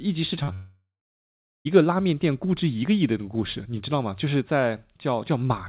一级市场个拉面店估值一个亿的那个故事，你知道吗？就是在叫叫马